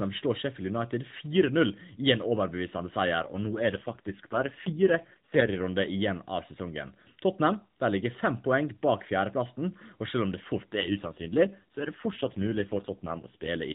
slå Sheffield United 4-0 i en overbevisende seier, og nå er det faktisk bare fire serierunder igjen av sesongen. Tottenham der ligger fem poeng bak fjerdeplassen, og selv om det fort er usannsynlig, så er det fortsatt mulig for Tottenham å spille i